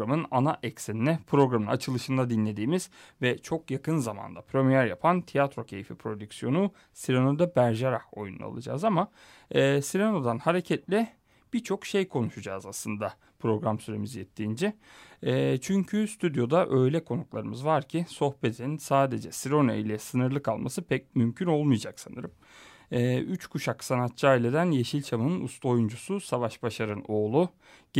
ana eksenine programın açılışında dinlediğimiz ve çok yakın zamanda premier yapan tiyatro keyfi prodüksiyonu Cyrano Bergerah Bergerac oyununu alacağız ama e, Cyrano'dan hareketle birçok şey konuşacağız aslında program süremiz yettiğince. E, çünkü stüdyoda öyle konuklarımız var ki sohbetin sadece Sirona ile sınırlı kalması pek mümkün olmayacak sanırım. E, üç kuşak sanatçı aileden Yeşilçam'ın usta oyuncusu Savaş Başar'ın oğlu,